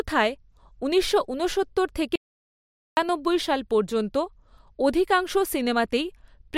অন্যথায় ঊনিশশো উনসত্তর থেকে একানব্বই সাল পর্যন্ত অধিকাংশ সিনেমাতেই